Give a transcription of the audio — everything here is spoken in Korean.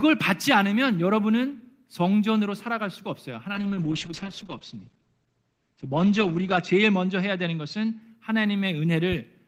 받지 않으면 여러분은 성전으로 살아갈 수가 없어요. 하나님을 모시고 살 수가 없습니다. 먼저 우리가 제일 먼저 해야 되는 것은 하나님의 은혜를